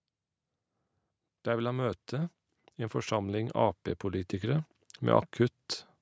Der vil han møte en forsamling Ap-politikere med akutt